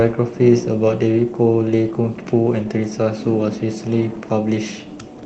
biographies about David Kwo Loy Keng Foo and Teresa Hsu was recently publish